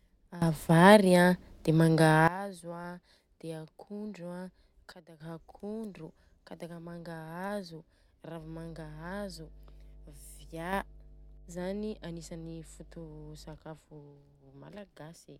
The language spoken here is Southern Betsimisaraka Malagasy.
Vary an, dia mangahazo an, dia akondro an, kadaka akondro, kadaka mangahazo, ravi-mangahazo, via: zany anisany foto-sakafo malagasy.